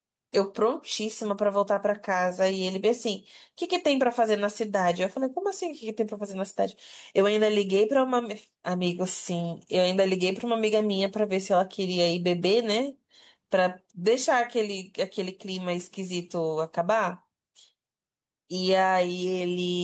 eu prontíssima pra voltar pra casa. E ele bem assim: o que que tem pra fazer na cidade? Eu falei: como assim? O que que tem pra fazer na cidade? Eu ainda liguei pra uma ami- amigo, sim. Eu ainda liguei pra uma amiga minha pra ver se ela queria ir beber, né? Pra deixar aquele, aquele clima esquisito acabar. E aí ele,